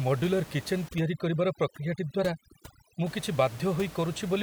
modular kitchen ତିଆରି କରିବାର ପ୍ରକ୍ରିୟାଟି ଦ୍ୱାରା ମୁଁ କିଛି ବାଧ୍ୟ ହୋଇ କରୁଛି ବୋଲି